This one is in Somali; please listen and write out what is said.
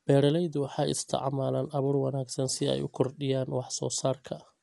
Beeraleydu waxay isticmaalaan abuur wanaagsan si ay u kordhiyaan wax-soo-saarka.